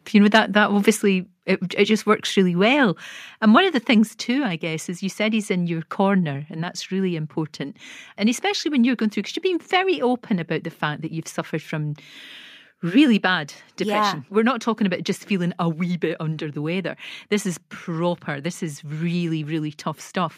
You know that that obviously it, it just works really well. And one of the things too, I guess, is you said he's in your corner, and that's really important. And especially when you're going through, because you've been very open about the fact that you've suffered from really bad depression. Yeah. We're not talking about just feeling a wee bit under the weather. This is proper. This is really, really tough stuff.